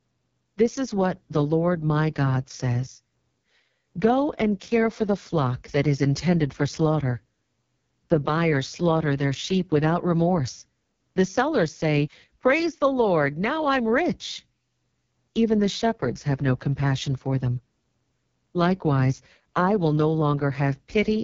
This is what the Lord my God says Go and care for the flock that is intended for slaughter. The buyers slaughter their sheep without remorse. The sellers say, Praise the Lord, now I'm rich. Even the shepherds have no compassion for them. Likewise, I will no longer have pity